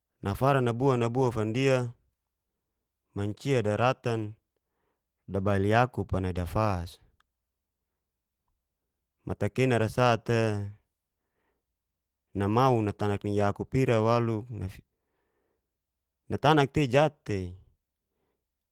nafara nubua-nabua fandia mancia dratan dabail yakupa'a nai dafas. Mata kena'ra sa'te namau natanak ni yakup ira waluk natnak tei jat'tei